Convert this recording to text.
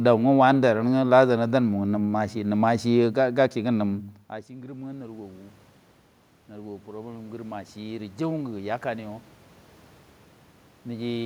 dau nga wan di nge lagango num ashire mun ashi gace ngrimu garu gayu narugogu num ashiy ya kanyo niji